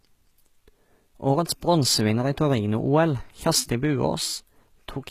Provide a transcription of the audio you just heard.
Årets bronsevinner i Torino-OL , Kjersti Buaas tok